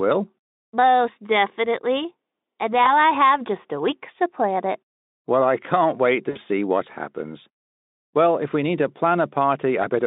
will? Most definitely. And now I have just a week to plan it. Well, I can't wait to see what happens. Well, if we need to plan a party, I better